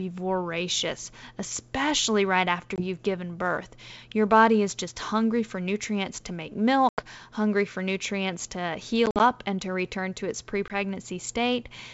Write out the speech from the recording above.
be voracious, especially right after you've given birth. Your body is just hungry for nutrients to make milk, hungry for nutrients to heal up and to return to its pre pregnancy state.